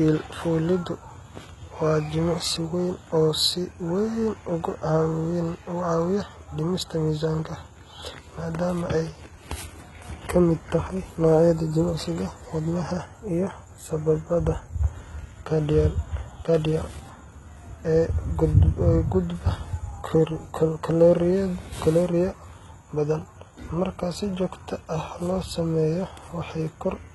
fuuliddu waa jimicsi weyn oo si weyn uga caawiya dhimista miisanka, maadaama ay ka mid tahay noocyada jimicsiga wadnaha iyo sambabada cardio ee guba kalooriyo badan. Marka si joogto ah loo sameeyo, waxay kor